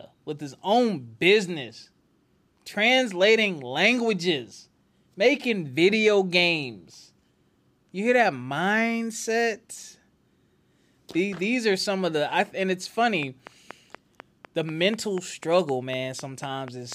with his own business, translating languages, making video games. You hear that mindset? These are some of the, and it's funny, the mental struggle, man, sometimes is